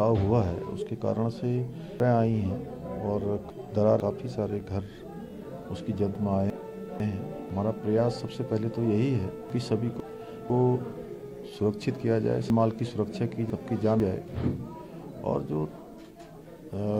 हुआ है उसके कारण से दरारें आई हैं और काफ़ी सारे घर उसकी जद में आए हैं हमारा प्रयास सबसे पहले तो यही है कि सभी को सुरक्षित किया जाए सबकी जान माल की सुरक्षा की जाए और जो